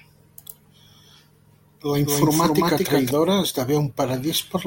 La informàtica traïdora esdevé un paradís per